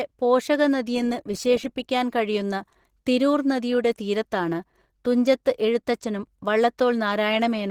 പോഷകനദിയെന്ന് വിശേഷിപ്പിക്കാൻ കഴിയുന്ന തിരൂർ നദിയുടെ തീരത്താണ് തുഞ്ചത്ത് എഴുത്തച്ഛനും വള്ളത്തോൾ നാരായണ